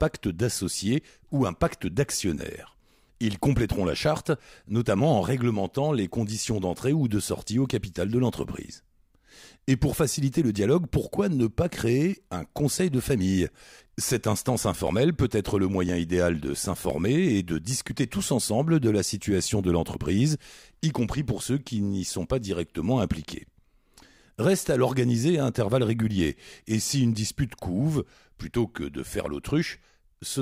pacte d'associés ou un pacte d'actionnaires. Ils compléteront la charte, notamment en réglementant les conditions d'entrée ou de sortie au capital de l'entreprise. Et pour faciliter le dialogue, pourquoi ne pas créer un conseil de famille Cette instance informelle peut être le moyen idéal de s'informer et de discuter tous ensemble de la situation de l'entreprise, y compris pour ceux qui n'y sont pas directement impliqués reste à l'organiser à intervalles réguliers. Et si une dispute couve, plutôt que de faire l'autruche, ce